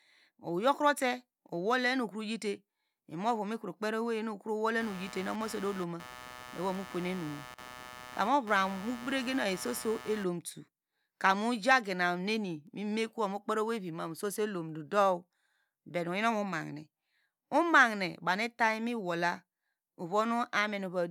oyokrote uwole nu okro yite, imuvo nu mikro kperi owen oho nu omosiyor odoloma do womu puwene enuwo mu kperi oyi soso elomle kamu ija gineneni mi memekowo mu kperi owei vivi soso, but oyan okonu mumahine. Omahine baw nu itanymibara okonu omu von amin muva